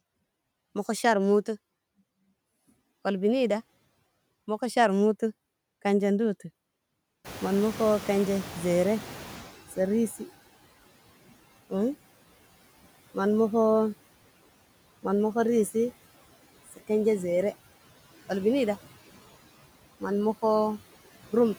noko ʃarmutu. Al bineyda, moka ʃarmuutu, kanɟe nduutu. Maan nɔko kanɟe zere, se risi, aaŋg maan nɔko, maan nɔko risi, se kinɟe zere. Al bineyda, maan nɔko rum